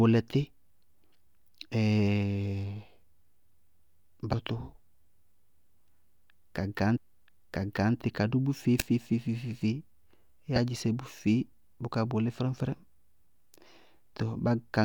Bʋʋlɛ tí, baá tʋ ka gañtí ka dʋ bʋ feé- feé- feé- feé- feé, yáádzisɛ bʋ feé bʋká bʋʋlí fíríŋ- fíríŋ. Too bá